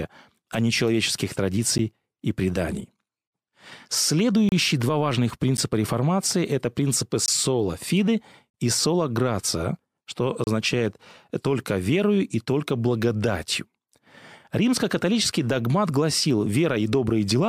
а не человеческих традиций и преданий. Следующие два важных принципа реформации – это принципы соло фиды и соло грация, что означает «только верою и только благодатью». Римско-католический догмат гласил «вера и добрые дела